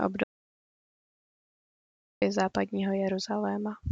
období Západního Jeruzaléma.